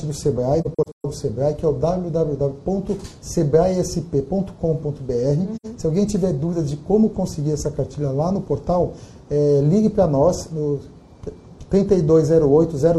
do Sebrae, no portal do Sebrae, que é o www.sebraesp.com.br. Uhum. Se alguém tiver dúvida de como conseguir essa cartilha lá no portal, é, ligue para nós no 3208